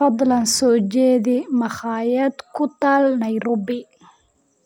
fadlan soo jeedi makhaayad ku taal nairobi